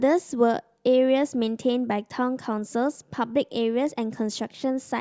others were areas maintained by town councils public areas and construction